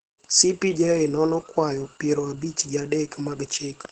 CPJ nonono kwayo piero abich gi adek mag chik